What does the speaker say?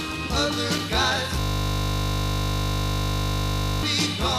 other guys be gone